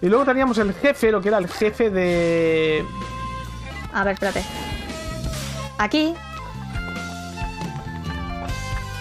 Y luego teníamos el jefe, lo que era el jefe de... A ver, espérate. Aquí...